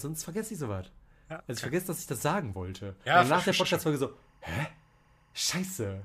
sonst vergesse ich sowas. Ja, okay. Also ich vergesse, dass ich das sagen wollte. Ja, Und nach der Podcast-Folge so, hä? Scheiße.